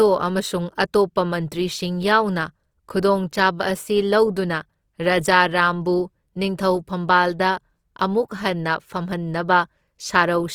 ꯑꯃꯁꯨꯡ ꯑꯇꯣꯞꯄ ꯃꯟꯇ꯭ꯔꯤꯁꯤꯡ ꯌꯥꯎꯅ ꯈꯨꯗꯣꯡꯆꯥꯕ ꯑꯁꯤ ꯂꯧꯗꯨꯅ ꯔꯥꯖꯥꯔꯥꯝꯕꯨ ꯅꯤꯡꯊꯧ ꯐꯝꯕꯥꯜꯗ ꯑꯃꯨꯛ ꯍꯟꯅ ꯐꯝꯍꯟꯅꯕ ꯁꯔꯧ